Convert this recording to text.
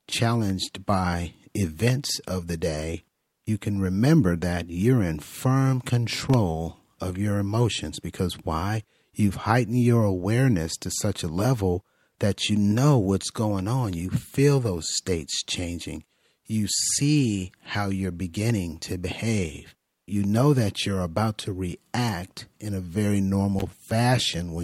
challenged by events of the day, you can remember that you're in firm control of your emotions because why? You've heightened your awareness to such a level that you know what's going on. You feel those states changing. You see how you're beginning to behave. You know that you're about to react in a very normal fashion when